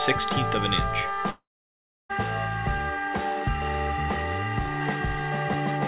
16th of an inch.